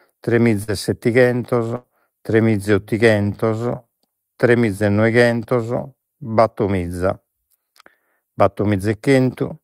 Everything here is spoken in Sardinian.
tremiza e settighentos tremiza e ottighentos tremiza e noighentos battomiza battomiza e chentu